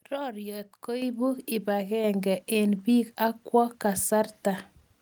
Roriet koipung ipangenge eng pik ak kwang kasarta.